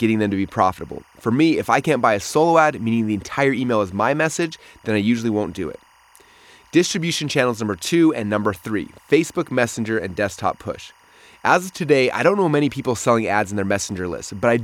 getting them to be profitable. For me, if I can't buy a solo ad, meaning the entire email is my message, then I usually won't do it. Distribution channels number two and number three Facebook Messenger and Desktop Push. As of today, I don't know many people selling ads in their Messenger list, but I